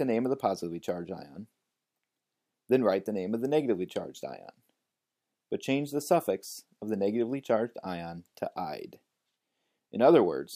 the name of the positively charged ion, then write the name of the negatively charged ion, but change the suffix of the negatively charged ion to "-ide". In other words,